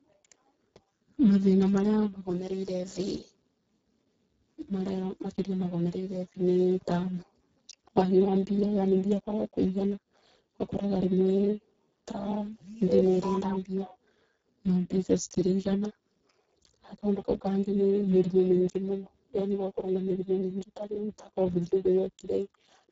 Mathĩna marĩa magomereire thĩ marĩa makĩria magomereire thĩ nĩ ta wagi wa mbia yani mbia kwaga kũigana. Ũkoraga rĩmwe ta thĩ nĩ ĩrenda mbia no mbia icio citiraigana, na kaũndũ kau kangĩ nĩ mĩrimũ mĩingĩ mũno yani gũgakorwo na mĩrimũ maingĩ, tarĩu ta COVID ũguo yokire ĩ nĩ